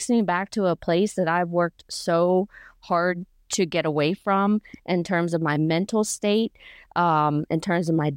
me back to a place that I've worked so hard to get away from in terms of my mental state um, in terms of my